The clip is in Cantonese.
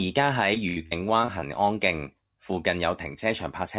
依家喺愉景灣蘅安徑，附近有停車場泊車